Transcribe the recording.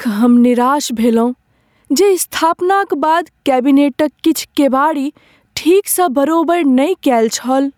हम निराश भेलहुँ जे स्थापनाक बाद कैबिनेटक किछु केबाड़ी ठीकसँ बरोबरि नहि कएल छल।